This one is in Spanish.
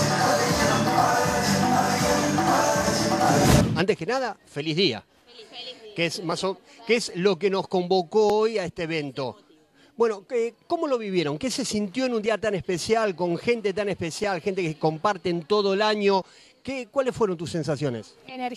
Antes que nada, feliz día que es, que es lo que nos convocó hoy a este evento. Bueno, ¿cómo lo vivieron? ¿Qué se sintió en un día tan especial, con gente tan especial, gente que comparten todo el año? ¿Qué, ¿Cuáles fueron tus sensaciones?